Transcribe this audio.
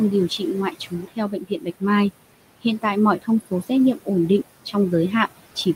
điều trị ngoại trú theo bệnh viện Bạch Mai. Hiện tại mọi thông số xét nghiệm ổn định trong giới hạn, chỉ